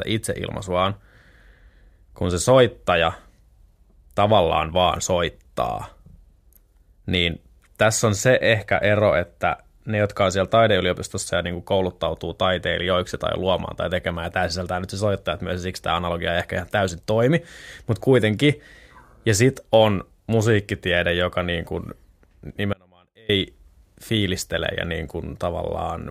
itseilmaisuaan, kun se soittaja tavallaan vaan soittaa, niin tässä on se ehkä ero, että ne, jotka on siellä taideyliopistossa ja niin kuin kouluttautuu taiteilijoiksi tai luomaan tai tekemään, ja tämä sisältää nyt se että myös, siksi tämä analogia ei ehkä ihan täysin toimi, mutta kuitenkin. Ja sitten on musiikkitiede, joka niin kuin nimenomaan ei fiilistele ja niin kuin tavallaan,